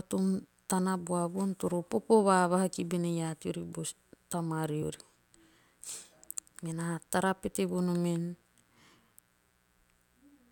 tom tana bua voon popo vavaha ki bone iaa teori bo tamariori. Me naa tara pete vonom en.